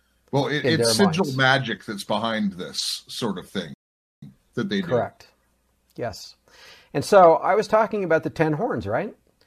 Well, it, it's sigil minds. magic that's behind this sort of thing that they Correct. do. Correct. Yes. And so I was talking about the ten horns, right?